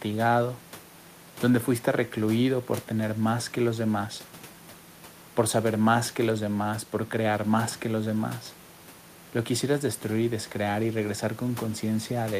castigado, donde fuiste recluido por tener más que los demás, por saber más que los demás, por crear más que los demás. Lo quisieras destruir, descrear y regresar con conciencia